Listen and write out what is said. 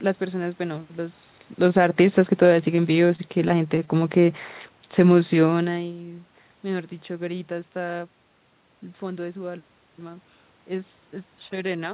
las personas, bueno, los, los artistas que todavía siguen vivos y que la gente como que se emociona y, mejor dicho, grita hasta fondo de su alma. Es, es chévere, ¿no?